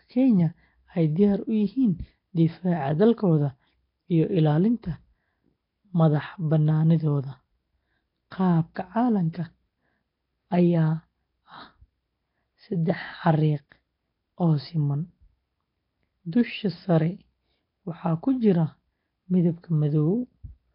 Kenya ay diyaar u yihiin difaaca dalkooda iyo ilaalinta madaxbannaanidooda. Qaabka calanka ayaa ah saddex xariiq oo siman: dusha sare waxaa ku jira midabka madow,